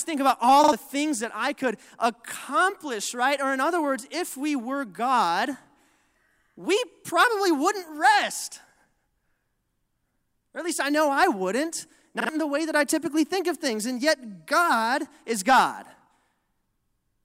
think about all the things that I could accomplish, right? Or in other words, if we were God, we probably wouldn't rest. Or at least I know I wouldn't, not in the way that I typically think of things. And yet, God is God,